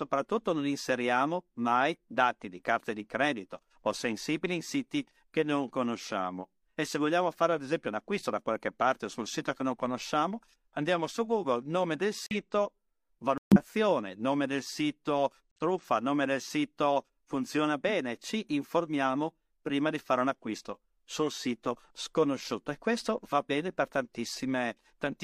soprattutto non inseriamo mai dati di carte di credito o sensibili in siti che non conosciamo. E se vogliamo fare ad esempio un acquisto da qualche parte sul sito che non conosciamo, andiamo su Google, nome del sito, valutazione, nome del sito truffa, nome del sito funziona bene, ci informiamo prima di fare un acquisto sul sito sconosciuto e questo va bene per tantissime,